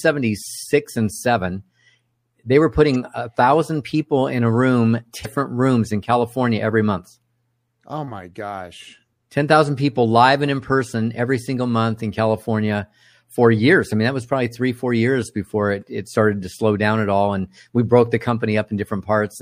1976 and seven. They were putting a thousand people in a room, ten different rooms in California every month. Oh my gosh. 10,000 people live and in person every single month in California for years. I mean, that was probably three, four years before it, it started to slow down at all. And we broke the company up in different parts.